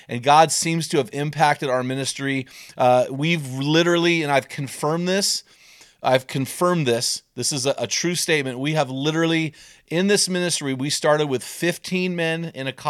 and God seems to have impacted our ministry. Uh, we've literally, and I've confirmed this. I've confirmed this. This is a, a, true statement. We have literally, in this ministry, we started with 15 men in a